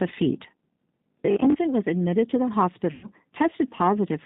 the feet. The infant was admitted to the hospital, tested positive